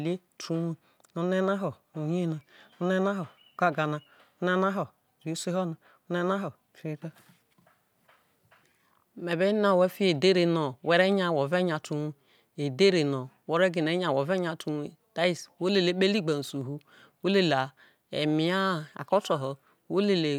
te uwuo nana ho ogaga na me be ne owhe fiho edhere no who re nya wo ve nya te uwuo that is wo lele ikpehre igbegusu hu wo lele eme akoto ho wo lele